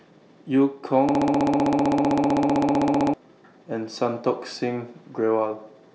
EU Kong and Santokh Singh Grewal